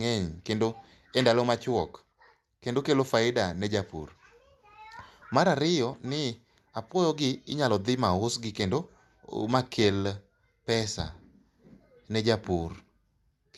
mangeny e ndalo machuok kendo kelo faida ne japur. Mar ariyo ni apuoyo gi inyalo dhi usgi makel pesa ne japur